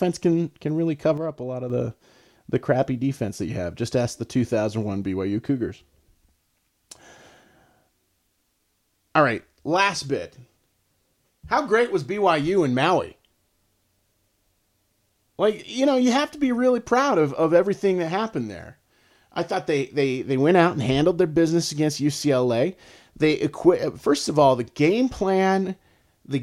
can can really cover up a lot of the the crappy defense that you have. Just ask the 2001 BYU Cougars. All right, last bit. How great was BYU in Maui? Like, you know, you have to be really proud of, of everything that happened there. I thought they, they, they went out and handled their business against UCLA. They equi- first of all, the game plan, the